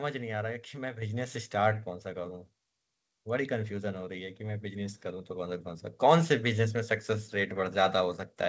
समझ नहीं आ रहा है कि मैं बिजनेस स्टार्ट कौन सा करूं बड़ी कंफ्यूजन हो रही है कि मैं बिजनेस करूं तो कौन सा कौन सा कौन से बिजनेस में सक्सेस रेट बढ़ ज्यादा हो सकता